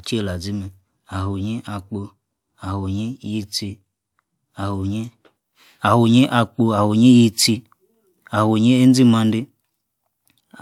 cheila-azi meh. ah- fuinyi akpo. ah winyi ticha, ab- winyi akpo, ah- winyi yitchi. ah winyi einzi mandei,